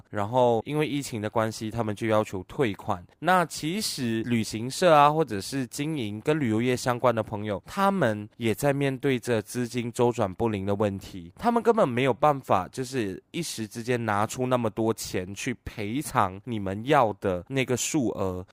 然后因为疫情的关系，他们就要求退款。那其实旅行社啊，或者是经营跟旅游业相关的朋友，他们也在面对着资金周转不灵的问题。他们根本没有办法，就是一时之间拿出那么多钱去赔偿你们要的那个数额，